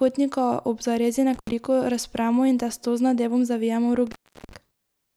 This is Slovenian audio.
trikotnika ob zarezi nekoliko razpremo in testo z nadevom zavijemo v